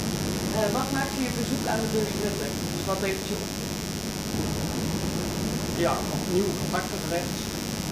wat maakt je bezoek aan de beurs nuttig? Dus wat heeft je op? Ja, nieuwe contacten gelegd